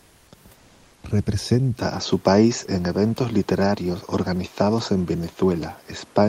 Representa a su país en eventos literarios organizados en Venezuela, España